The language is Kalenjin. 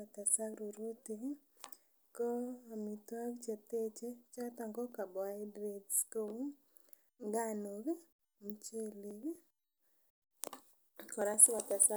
sikotesak rurutik ih amituakik chekikochin ko choto carbohydrates kouu nganuk ih muchelek